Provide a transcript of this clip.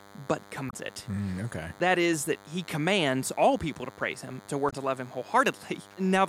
but commands it. Mm, okay. That is, that he commands all people to praise him, to worship to love him wholeheartedly. Now,